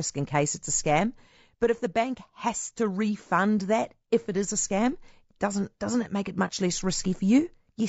risk in case it's a scam. But if the bank has to refund that if it is a scam, doesn't doesn't it make it much less risky for you? Yes,